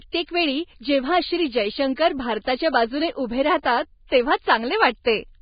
प्रत्येकवेळी जेव्हा श्री. जयशंकर भारताच्या बाजूने उभे राहतात, तेव्हा चांगले वाटते.